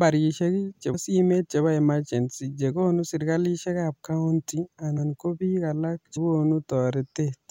nambarishek chebo simet chebo emergency chekonu serikalishekab kaunti anan ko biik alak chekonu toretet